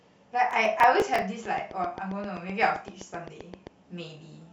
like I I always have this like oh I'm going to maybe I will teach someday maybe